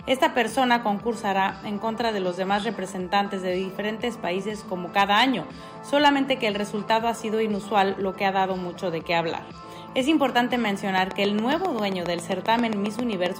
Esta persona concursará en contra de los demás representantes de diferentes países como cada año, solamente que el resultado ha sido inusual, lo que ha dado mucho de qué hablar. Es importante mencionar que el nuevo dueño del certamen Miss Universo